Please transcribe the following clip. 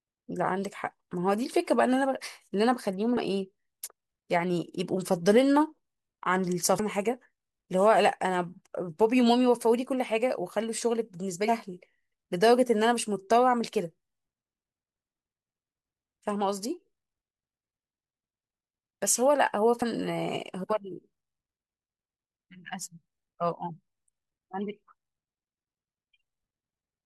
لو عندك حق ما هو دي الفكره بقى ان انا بخ... اللي انا بخليهم ايه يعني يبقوا مفضليننا عن السفر فاهمة حاجة اللي هو لا انا ب- بابي ومامي وفقوا لي كل حاجة وخلوا الشغل بالنسبة لي سهل لدرجة ان انا مش مضطرة اعمل كده فاهمة قصدي بس هو لا هو فعلا آه، هو ال- للأسف اه اه عندك